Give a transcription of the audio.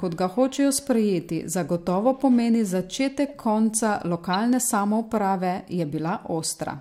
kot ga hočejo sprejeti, zagotovo pomeni začetek konca lokalne samouprave, je bila ostra.